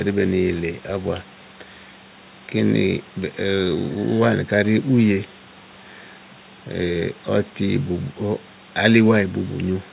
ɛɖi be ni yìlè ábua. Kíni úwaa nì ká ɖì úye otibualiwaìbubù nyòo.